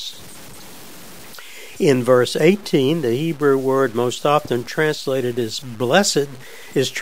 In verse 18, the Hebrew word most often translated as blessed is